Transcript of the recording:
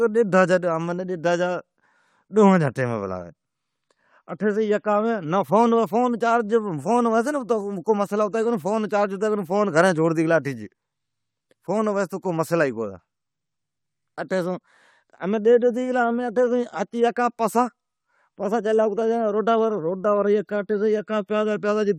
جی ڈیڈھان جا ڈوئان جا ٹیمھتی گلا فون کونی ھتی۔ فون ھویس تو مسلا کو ھتا، فون چارج ھتی کونی اٹھی چھوڑتی گلا گھرین۔ پچھی ھچ پاسا یکا، پاسا پاسا یکا